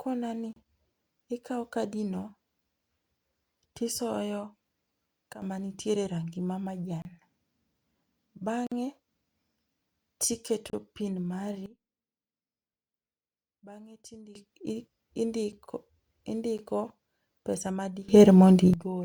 ni ikaw kadi no tisoyo kama nitiere rangi ma majan. Bang'e tiketo PIN mari bang'e tindiko indiko pesa ma diher mond igol.